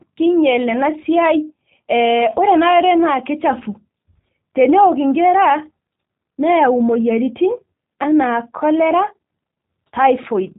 kingiel ena siai, ee ore ena are naa kichafu. teneok nkera neyau moyiaritin anaa cholera, typhoid.